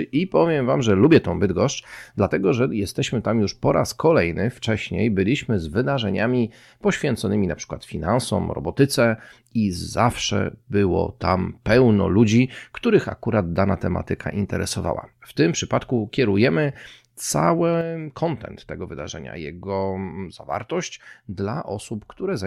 i powiem Wam, że lubię tą Bydgoszcz, dlatego że jesteśmy tam już po raz kolejny. Wcześniej byliśmy z wydarzeniami poświęconymi na przykład finansom, robotyce i zawsze było tam pełno ludzi, których akurat dana tematyka interesowała. W tym przypadku kierujemy cały kontent tego wydarzenia, jego mm, zawartość dla osób, które